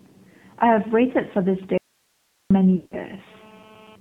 I have waited for this day many years